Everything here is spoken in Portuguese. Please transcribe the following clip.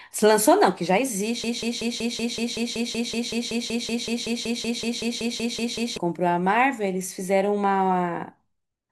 se lançou não, que já existe comprou a Marvel, eles fizeram uma